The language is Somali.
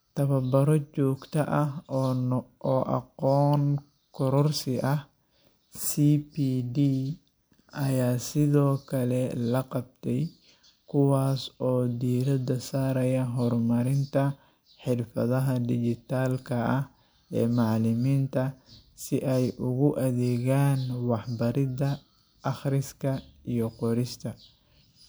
Tababaro joogto ah oo no oo aqoon-kororsi ah (CPD) ayaa sidoo kale la qabtey, kuwaas oo diiradda saaraya horumarinta xirfadaha dhijitaalka ah ee macalimiinta si ay ugu adeegaan waxbaridda akhriska iyo qorista.